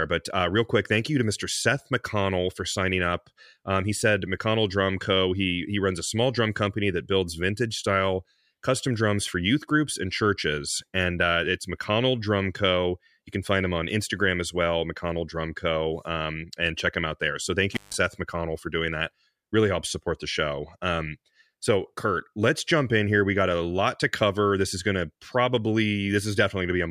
But uh, real quick, thank you to Mr. Seth McConnell for signing up. Um, he said McConnell Drum Co. He he runs a small drum company that builds vintage style custom drums for youth groups and churches. And uh, it's McConnell Drum Co. You can find him on Instagram as well, McConnell Drum Co. Um, and check him out there. So thank Seth McConnell for doing that. Really helps support the show. Um, so, Kurt, let's jump in here. We got a lot to cover. This is going to probably, this is definitely going to be a